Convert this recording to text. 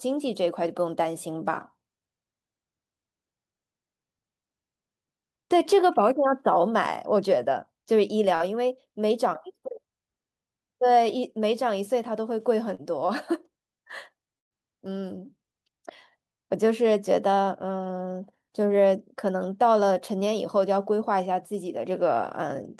经济这一块就不用担心吧。对，这个保险要早买，我觉得就是医疗，因为每长对一每长一岁，它都会贵很多。嗯，我就是觉得，嗯，就是可能到了成年以后，就要规划一下自己的这个，嗯，